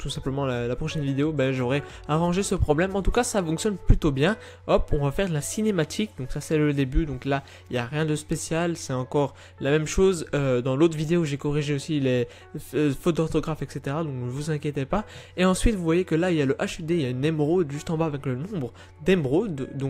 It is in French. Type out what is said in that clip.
tout simplement la, prochaine vidéo, ben, j'aurai arrangé ce problème. En tout cas, ça fonctionne plutôt bien. Hop, on va faire la cinématique. Donc ça, c'est le début. Donc là, il n'y a rien de spécial. C'est encore la même chose. Euh, dans l'autre vidéo, j'ai corrigé aussi les euh, fautes d'orthographe, etc. Donc ne vous inquiétez pas. Et ensuite, vous voyez que là, il y a le HUD, il y a une émeraude juste en bas avec le nombre d'émeraudes. Donc